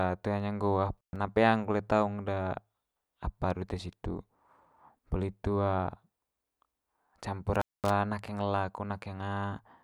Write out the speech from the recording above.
ga toe hanya nggo apa na peang kole taung de apa'r ute situ, poli itu campur nakeng ela ko nakeng